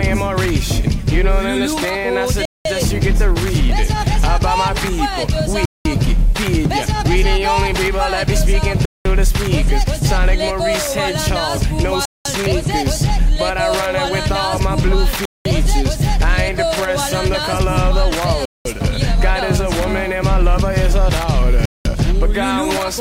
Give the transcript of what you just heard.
am Mauritian. You don't understand, I suggest you get to read About my people, Wikipedia. We the only people that be speaking through the speakers. Sonic Maurice Hedgehog, no sneakers. But I run it with all my blue features. I ain't depressed, I'm the color of the water. God is a woman and my lover is a daughter. But God wants